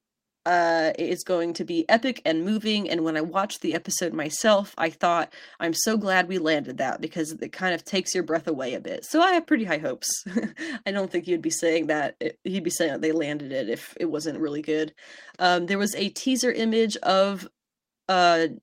uh, going to be epic and moving. And when I watched the episode myself, I thought, I'm so glad we landed that because it kind of takes your breath away a bit. So I have pretty high hopes. I don't think you'd be saying that. He'd eh, be saying that they landed it if it wasn't really good. Um, there was a teaser image of uh,